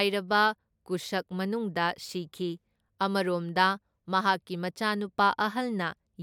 ꯅꯤꯡꯉꯥꯏꯔꯕ ꯀꯨꯁꯛ ꯃꯅꯨꯡꯗ ꯁꯤꯈꯤ, ꯑꯃꯔꯣꯝꯗꯅ ꯃꯍꯥꯛꯀꯤ ꯃꯆꯥꯅꯨꯄꯥ ꯑꯍꯜꯅ